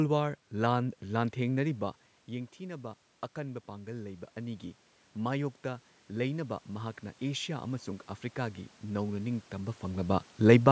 war ꯂꯥꯟ ꯂꯥꯟꯊꯦꯡꯅꯔꯤꯕ ꯌꯦꯡꯊꯤꯅꯕ ꯑꯀꯟꯕ ꯄꯥꯡꯒꯜ ꯂꯩꯕ ꯑꯅꯤꯒꯤ ꯃꯥꯢꯌꯣꯛꯇ ꯂꯩꯅꯕ ꯃꯍꯥꯛꯅ ꯑꯦꯁꯤꯌꯥ ꯑꯃꯁꯨꯡ ꯑꯐ꯭ꯔꯤꯀꯥꯒꯤ ꯅꯧꯅ ꯅꯤꯡꯇꯝꯕ ꯐꯪꯂꯕ